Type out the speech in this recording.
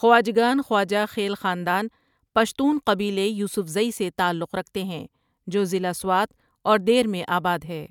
خواجگان خواجہ خیل خاندان، پشتون قبیلے یوسفزئی سے تعلق رکھتے ہیں جو ضلع سوات اور دیر میں آبادہے ۔